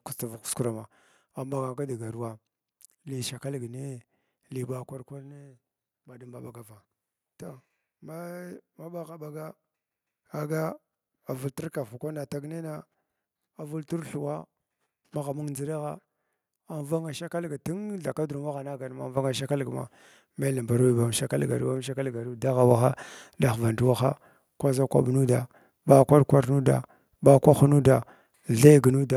kuskurama amɓagan kdgaruwa li shakalbnii li ɓa kwar kwar ni ɓadum ba ɓagava toh ha haɓagha ɓaga kaga avultr kaf kwana tagnayna, avultr thuwa magh mung ndʒiɗagha agh vanga shakalg tun thakadur magh nagan ma vanga shakalgm mai lamburi avanga shalgni bam shakalgaru bam shalagam dagha waha ɗahvant waha kwaʒa kwaɓ nuda ɓa kwar kwar nuda kwah nuda thyəyg nuda